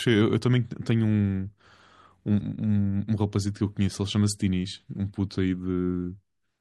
foi, eu, eu também tenho um, um, um, um rapazito que eu conheço, ele chama-se Dinis, um puto aí de